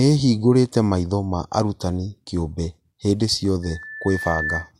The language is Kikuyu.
Nĩĩhingũrĩte maitho ma arutani kĩũmbe hĩndĩ ciothe kwĩbanga